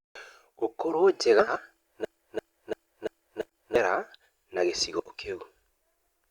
gũkorwo njega na rĩera na gĩcigo kĩu.